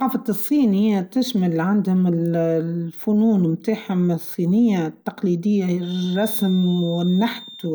الصين هى تشمل عندهم الفنون تاعهم الصينيه التقليدية الرسم و النحت و